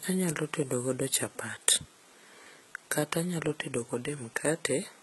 anyalo tedogodo chapat kata anyalo tedo kode mkate,